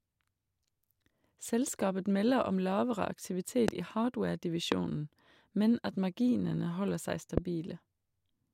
Selskapet melder om lavere aktivitet i hardwaredivisjonen, men at marginene holder seg stabile.